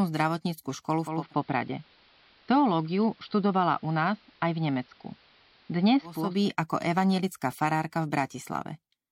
zdravotníckú školu v Poprade. Teológiu študovala u nás aj v Nemecku. Dnes pôsobí ako evanielická farárka v Bratislave.